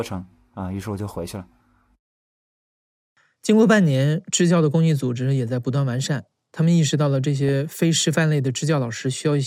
程啊。于是我就回去了。经过半年支教的公益组织也在不断完善，他们意识到了这些非师范类的支教老师需要一